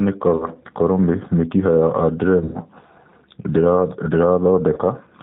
ũhanĩkaga koro mĩkiha ya adrenal ndĩrathodeka